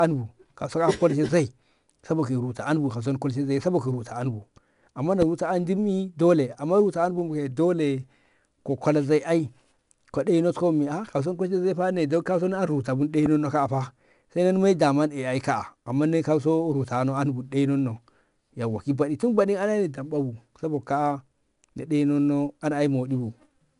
ngo a kolshek zoi sabo ruta andi dole amman ruta andi bu ki kola zoi ai ka ɗoinok ko mi a kauso zoi ruta andi bu dole kola zoi ai a kaa'a fa sai moi daman'i amman nei kai so kai so rutano andi bu ni ɗonoi no yauwa ki baɗi tuk baɗi ni daɓa bu kaa'a ni ɗoinonno ai an ƴai moɗi bu